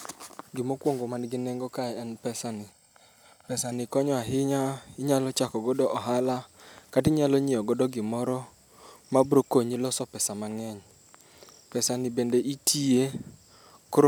Gima okuongo man gi nengo kae en pesani. Pesani konyo ahinya, inyalo chako godo ohala kata inyalo nyiewo godo gimoro mabiro konyi loso pesa mang'eny. Pesani bende itiye koro